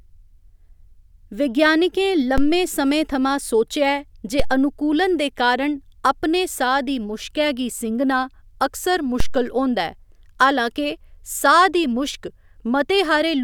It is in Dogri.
विज्ञानिकें लम्मे समें थमां सोचेआ ऐ जे अनुकूलन दे कारण अपने साह् दी मुश्कै गी सिंघना अक्सर मुश्कल होंदा ऐ, हालांके साह् दी मुश्क मते हारे